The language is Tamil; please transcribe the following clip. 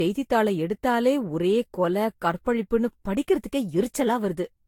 செய்தித்தாள எடுத்தாலே ஒரே கொலை, கற்பழிப்புன்னு படிக்கிறதுக்கே எரிச்சலா வருது.